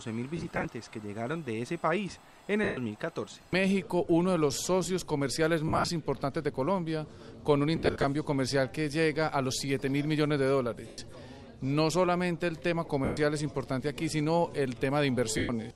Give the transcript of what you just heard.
12.000 visitantes que llegaron de ese país en el 2014. México, uno de los socios comerciales más importantes de Colombia, con un intercambio comercial que llega a los 7.000 millones de dólares. No solamente el tema comercial es importante aquí, sino el tema de inversiones.